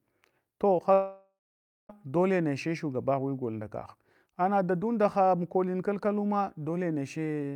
To haka dole neche shugabagh gol nda kagh. Anadatu da ha mukonin kanuma dole neche